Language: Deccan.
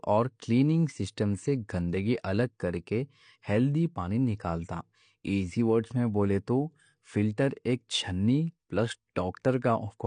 اور کلیننگ سسٹم سے گندگی الگ کر کے ہیلدی پانی نکالتا ایزی ورڈ میں بولے تو فلٹر ایک چھننی پلس ڈاکٹر کا